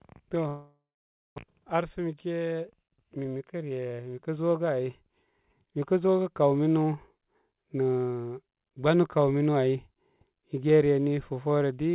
To ar sə mi ge min mi kə' re mi kə' zo gə ai mi zo gə kaw minu nə' gbanu kawminu ai mi ge re fufore dio